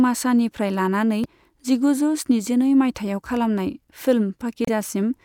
तमाशानिफ्राय लानानै जिगुजौ स्निजिनै माइथायाव खालामनाय फिल्म पाकीजासिम